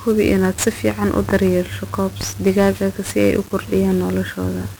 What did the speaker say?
Hubi inaad si fiican u daryeesho coops digaaga si ay u kordhiyaan noloshooda.